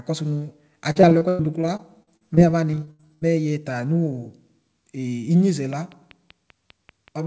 yakɔsʋ nʋ atsi alʋ ɛkʋdi dʋ klʋa mɛyavaω mɛ yɛta yanʋ inyezɛ la ɔbani